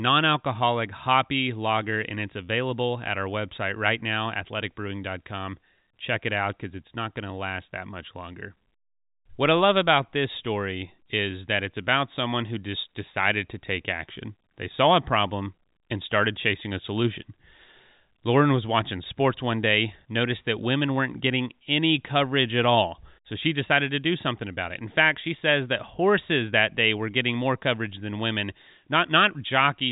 non alcoholic hoppy lager, and it's available at our website right now, athleticbrewing.com. Check it out because it's not going to last that much longer. What I love about this story is that it's about someone who just decided to take action. They saw a problem and started chasing a solution. Lauren was watching sports one day, noticed that women weren't getting any coverage at all. So she decided to do something about it. In fact, she says that horses that day were getting more coverage than women. Not not jockeys